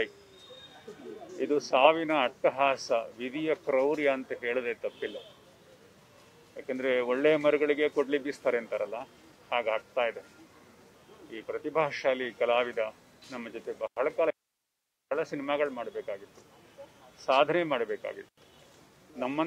ಇದು ಸಾವಿನ ಅಟ್ಟಹಾಸ ವಿಧಿಯ ಕ್ರೌರ್ಯ ಅಂತ ಹೇಳದೆ ತಪ್ಪಿಲ್ಲ ಯಾಕೆಂದರೆ ಒಳ್ಳೆಯ ಮರಗಳಿಗೆ ಕೊಡ್ಲಿ ಬೀಸ್ತಾರೆ ಅಂತಾರಲ್ಲ ಹಾಗಾಗ್ತಾ ಇದೆ ಈ ಪ್ರತಿಭಾಶಾಲಿ ಕಲಾವಿದ ನಮ್ಮ ಜೊತೆ ಬಹಳ ಕಾಲ ಬಹಳ ಸಿನಿಮಾಗಳು ಮಾಡಬೇಕಾಗಿತ್ತು ಸಾಧನೆ ಮಾಡಬೇಕಾಗಿತ್ತು